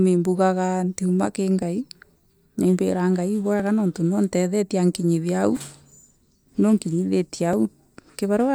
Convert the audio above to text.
mbûgaga ntiûma ki ngai na imbiraga ngai ibwega nontû nje ûntenthetie ankinyitia aû, nûe ûnkinyithirie aû kibaroga